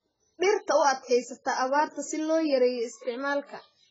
Dhirta u adkeysata abaarta si loo yareeyo isticmaalka.